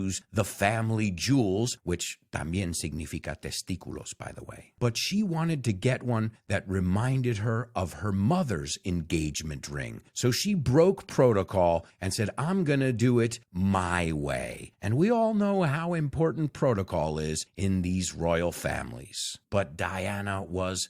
the family jewels, which también significa testículos, by the way. But she wanted to get one that reminded her of her mother's engagement ring. So she broke protocol and said, I'm going to do it my way. And we all know how important protocol is in these royal families. But Diana was